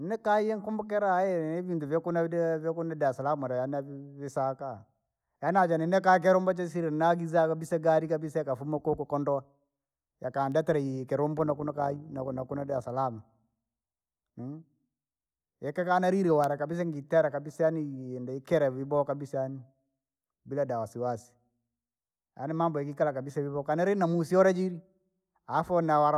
nekaiye nkumbukila aye nini vintu vyakunaudie ni daslama launavii visaka, yaani naja nini kakelo lomba jisire nagizaga kabisa gari kabisa kafuma ukouko kondoa. Jakandekela kilumbu na kuno kayi naku nakuno daslama. ikikanalili uwara kabasa ingitera kabisa yaani indikera vyaboa kabisa yaani, bila da wasiwasi, yaani mambo yakikala kabisa ivokanili namusi olejiri. Afu